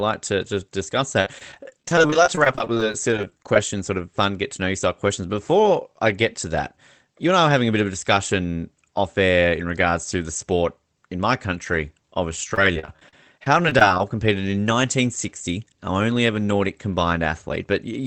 like to, to discuss that. Taylor, we like to wrap up with a set of questions, sort of fun, get to know you style questions. Before I get to that, you and I were having a bit of a discussion off air in regards to the sport in my country of Australia. How Nadal competed in 1960, our only ever Nordic combined athlete. But you